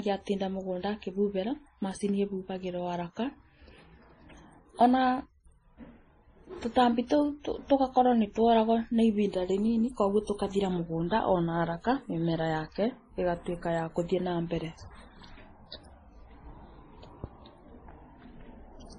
angĩatinda mũgũnda akĩhuhĩra, macini ĩhuhagĩra haraka ona tũtambi tũu tũgakorwo nĩ tuoragwo na ihinda rĩnini. Kwoguo tũgathira mũgũnda ona haraka mĩmera ĩgatuĩka ya gũthiĩ na mbere.